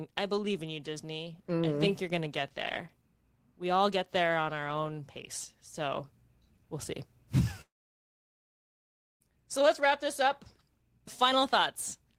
I believe in you, Disney. Mm. I mm-hmm. think you're gonna get there. We all get there on our own pace, so we'll see. so let's wrap this up. Final thoughts.